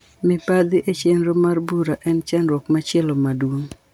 Mibadhi e chenro mar bura en chandruok machielo maduong'.